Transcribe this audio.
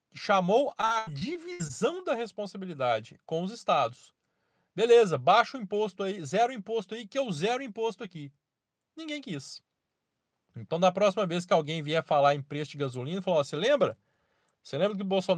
e chamou a divisão da responsabilidade com os estados. Beleza, baixa o imposto aí, zero imposto aí, que eu zero imposto aqui. Ninguém quis. Então, da próxima vez que alguém vier falar em preço de gasolina, falou: você lembra? Você lembra do que o Bolsonaro